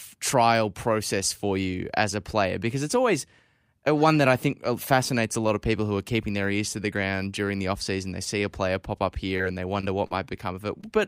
trial process for you as a player? Because it's always one that I think uh, fascinates a lot of people who are keeping their ears to the ground during the off season. They see a player pop up here and they wonder what might become of it. But